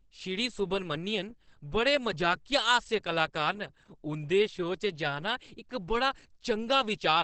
श्री सुब्रमण्यन बड़े मजाकिया हास्य कलाकार न। उंʼदे शो च जाना इक बड़ा चंगा बिचार